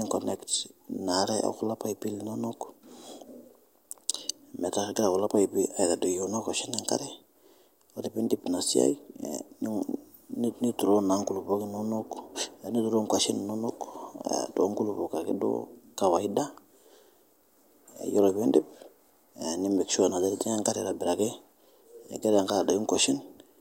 ninkonekt naatae kulo paipi inonok metaa keyau kulo paipi aitodouyu kuna koshen enkare, ore piindip ina siaai niturroo na nkulupok inonok to nkulupo ake duo kawaida, iyolo piindip ni make sure ajo etijing'a nkare aitobiraki, nipik ilkaad enkoshen